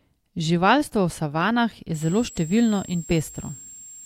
Živalstvo v savanah je zelo številno in pestro.